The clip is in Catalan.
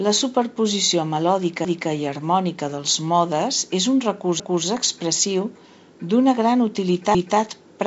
La superposició melòdica i harmònica dels modes és un recurs expressiu d'una gran utilitat